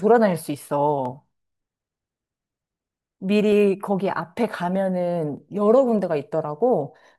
돌아다닐 수 있어. 미리 거기 앞에 가면은 여러 군데가 있더라고.